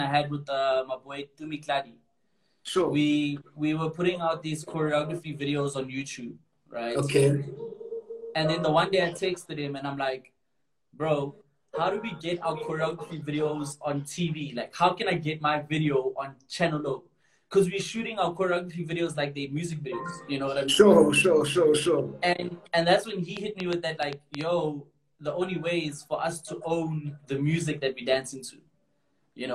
I had with uh, my boy Tumi Kladi. Sure. We we were putting out these choreography videos on YouTube, right? Okay. And then the one day I texted him and I'm like, bro, how do we get our choreography videos on TV? Like, how can I get my video on Channel O? Because we're shooting our choreography videos like they music videos, you know what I mean? Sure, sure, sure, sure. And and that's when he hit me with that, like, yo, the only way is for us to own the music that we dance into you